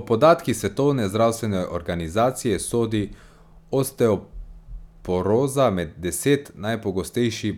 podatkih svetovne zdravstvene organizacije sodi osteoporoza med deset najpogostejših